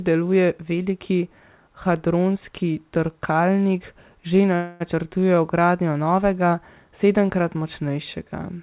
deluje Veliki hadronski trkalnik, že načrtujejo gradnjo novega, sedemkrat močnejšega.